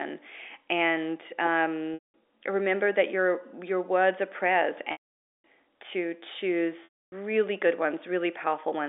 And, um, remember that your your words are prayers to choose really good ones, really powerful